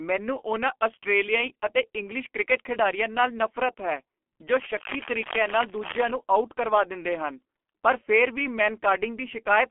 ਮੈਨੂੰ ਉਹਨਾਂ ਆਸਟਰੇਲੀਆਈ ਅਤੇ ਇੰਗਲਿਸ਼ ਕ੍ਰਿਕਟ ਖਿਡਾਰੀਆਂ ਨਾਲ ਨਫ਼ਰਤ ਹੈ ਜੋ ਸ਼ੱਕੀ ਤਰੀਕਿਆਂ ਨਾਲ ਦੂਜਿਆਂ ਨੂੰ ਆਊਟ ਕਰਵਾ ਦਿੰਦੇ ਹਨ ਪਰ ਫਿਰ ਵੀ ਮੈਨਕਾਡਿੰਗ ਦੀ ਸ਼ਿਕਾਇਤ